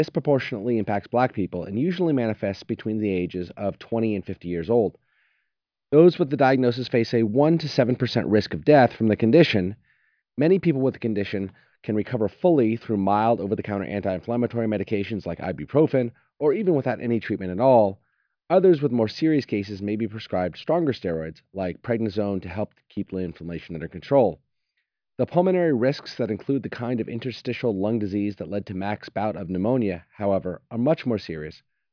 disproportionately impacts black people and usually manifests between the ages of 20 and 50 years old. Those with the diagnosis face a 1 to 7% risk of death from the condition. Many people with the condition can recover fully through mild over the counter anti inflammatory medications like ibuprofen, or even without any treatment at all, Others with more serious cases may be prescribed stronger steroids, like prednisone, to help keep inflammation under control. The pulmonary risks that include the kind of interstitial lung disease that led to Mac's bout of pneumonia, however, are much more serious,